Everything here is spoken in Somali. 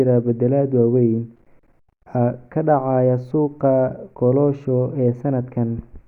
jira beddelad waaweyn ka dhacaya suuqa kolosho ee sanadkan.